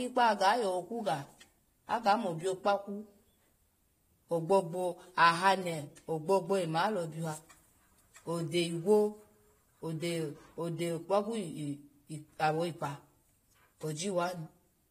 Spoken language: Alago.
kikpa ya ga ayo kuga, aga mo biokpaku ogbogbo ahane ogbo ema lo biwa ode igwo odode okpaku ah awe pa asiwa ni.